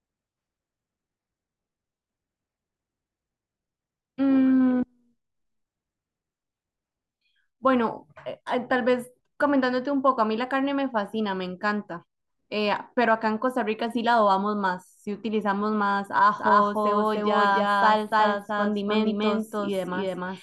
mm, Bueno, eh, eh, tal vez comentándote un poco, a mí la carne me fascina, me encanta, Eh, pero acá en Costa Rica sí la adobamos más, sí utilizamos más ajos, cebollas, salsas, condimentos y demás.